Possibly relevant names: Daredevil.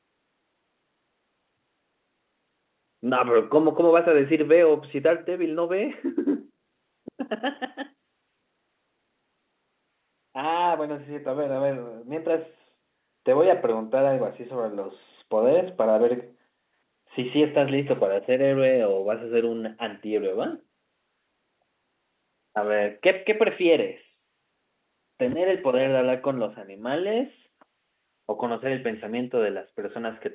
No, pero ¿cómo, cómo vas a decir veo? Si Daredevil no ve. Ah, bueno, sí, es cierto. A ver, a ver. Mientras te voy a preguntar algo así sobre los poderes para ver si sí estás listo para ser héroe o vas a ser un antihéroe, ¿va? A ver, ¿qué, qué prefieres? ¿Tener el poder de hablar con los animales o conocer el pensamiento de las personas que